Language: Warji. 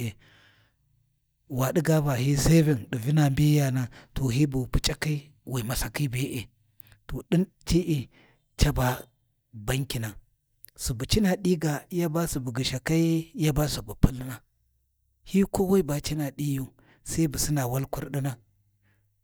wa ɗi ga va hi saving ɗi vina mbiyana hi bu Puc’akhi wi masakhi be’e. To ɗin ci’i caba bankina, subu cina ɗi ga, yaba subu gyishakai yaba subu pulna. Hi kowai ba cina ɗiyu sai bu sina wal kurɗina.